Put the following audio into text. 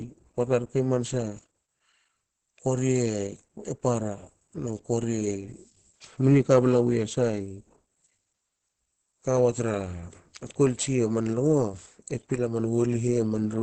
pota rke i mansa a kori e para nu kori mni kabla wi yasa ikawa tra koltsi aman longo e pil aman wolihi aman